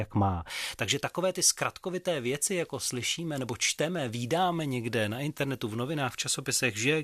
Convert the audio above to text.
jak má. Takže takové ty zkratkovité věci, jako slyšíme nebo čteme, vídáme někde na internetu, v novinách, v časopisech, že